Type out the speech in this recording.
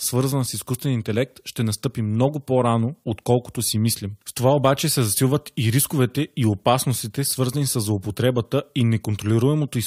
свързана с изкуствен интелект, ще настъпи много по-рано, отколкото си мислим. С това обаче се засилват и рисковете и опасностите, свързани с злоупотребата и неконтролируемото